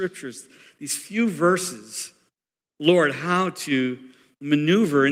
scriptures, these few verses. Lord, how to maneuver in